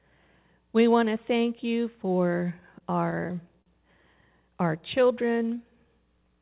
We want to thank you for our, our children,